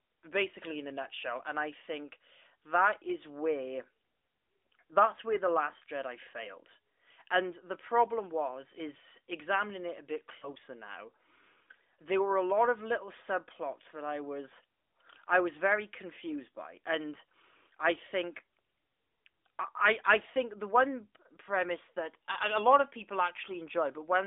basically, in a nutshell, and I think that is where that's where the Last Jedi failed. And the problem was is examining it a bit closer now. There were a lot of little subplots that I was I was very confused by, and I think I, I think the one premise that a, a lot of people actually enjoy, but one